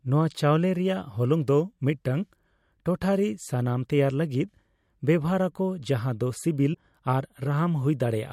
ᱱᱚᱣᱟ ᱪᱟᱣᱞᱮ ᱨᱮᱭᱟᱜ ᱦᱚᱞᱚᱝ ᱫᱚ ᱢᱤᱫᱴᱟᱝ ᱴᱚᱴᱷᱟᱨᱤ ᱥᱟᱢᱟᱱ ᱛᱮᱭᱟᱨ ᱞᱟᱹᱜᱤᱫ ᱵᱮᱣᱦᱟᱨ ᱟᱠᱚ ᱡᱟᱦᱟᱸ ᱫᱚ ᱥᱤᱵᱤᱞ ᱟᱨ ᱨᱟᱦᱟᱢ ᱦᱩᱭ ᱫᱟᱲᱮᱭᱟᱜᱼᱟ